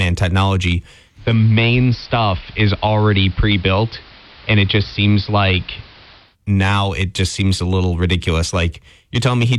technology, the main stuff is already pre-built and it just seems like now it just seems a little ridiculous like you're telling me he